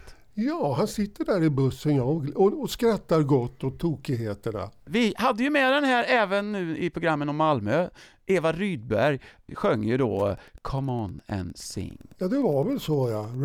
Ja, han sitter där i bussen ja, och, och skrattar gott åt tokigheterna. Vi hade ju med den här även nu i programmen om Malmö. Eva Rydberg sjöng ju då Come on and sing. Ja, det var väl så ja.